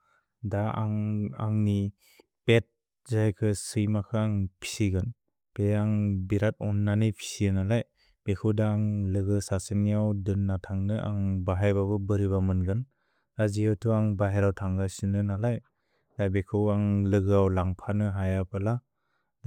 द अग अनि पेत् जैक सिम कुअ अग पिसि गन्, पे अग बिरत् ओननि पिसि नलै, बेकु द अग लग ससिनिऔ दन थन्ग अग बहय बबु बरिब मन् गन्। द जिहुतु अग बहेरओ थन्ग सिनु नलै, द बेकु अग लगौ लन्ग्प न हय बल, द